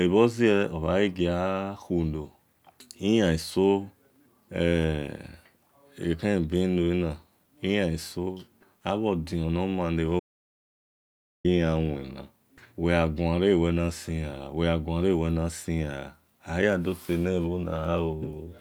ebeze embagia khulo iyan eso e̱ ekhe benue na ilan eso abho dion nor mana